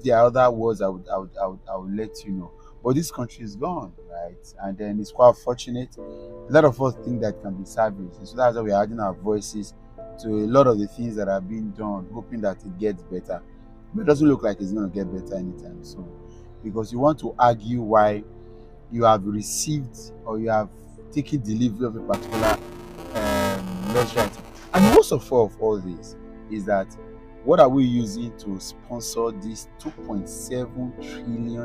there are other words, I would, I would, I would, I would let you know. But this country is gone, right? And then it's quite fortunate. A lot of us think that can be salvaged. So that's why we're adding our voices to a lot of the things that are being done, hoping that it gets better. But it doesn't look like it's going to get better anytime soon. Because you want to argue why you have received or you have taken delivery of a particular um, luxury item. And the worst of all of all this is that what are we using to sponsor this 2.7 trillion